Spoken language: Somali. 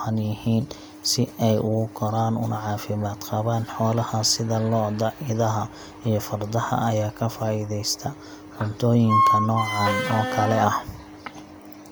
yihiin si ay ugu koraan una caafimaad qabaan. Xoolaha sida lo’da, idaha, iyo fardaha ayaa ka faa’iideysta cuntooyinka noocan oo kale ah.